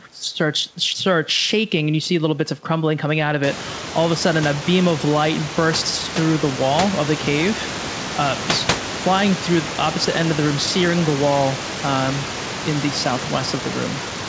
starts starts shaking, and you see little bits of crumbling coming out of it. All of a sudden, a beam of light bursts through the wall of the cave, uh, flying through the opposite end of the room, searing the wall um, in the southwest of the room.